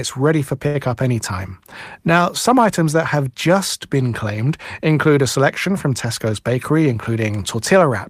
it's ready for pickup anytime. Now, some items that have just been claimed include a selection from Tesco's bakery, including tortilla wraps,